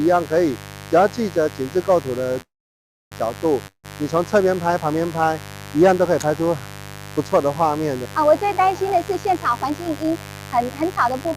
样可以，只要记着景致构图的角度，你从侧边拍、旁边拍，一样都可以拍出不错的画面的啊。我最担心的是现场环境音很很吵的部